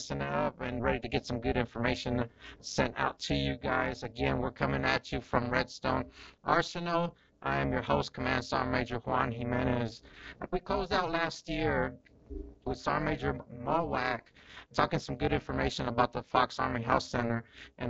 listen up and ready to get some good information sent out to you guys. Again, we're coming at you from Redstone Arsenal. I am your host, Command Sergeant Major Juan Jimenez. We closed out last year with Sergeant Major Malwack talking some good information about the Fox Army Health Center, and